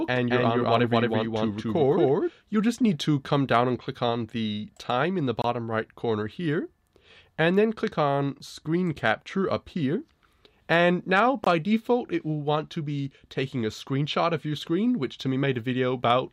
and you're on whatever you want to record, you'll just need to come down and click on the time in the bottom right corner here, and then click on screen capture up here, and now by default, it will want to be taking a screenshot of your screen, which Timmy made a video about